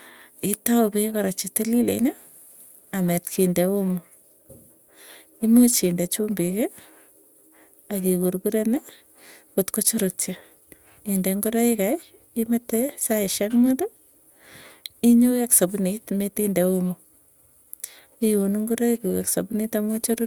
Itau peek chetililieni a matkini omo komuuch inde chumbiki, akikurkureni kotkochorotchi inde ngoroik kai imete saisyek muuti inyoo ak sapunit metinde omo iun ngoroik kuuk ak sapunitamu icheru